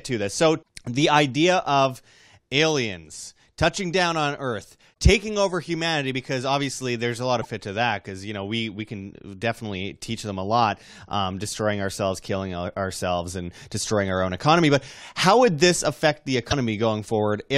to this. So, the idea of aliens touching down on Earth, taking over humanity, because obviously there's a lot benefit to that, because you know we we can definitely teach them a lot, um, destroying ourselves, killing our, ourselves, and destroying our own economy. But how would this affect the economy going forward